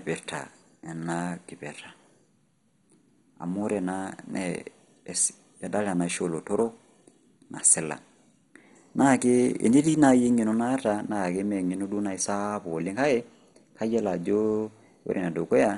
naipirta ena kipirta. Amu ore naa nee idol enaisho olotorok nasila. Nakee enetii nai eng'eno naataa nake meeng'eno duo nai saapuk oleng' kake kayiolo ajoo ore enedukuya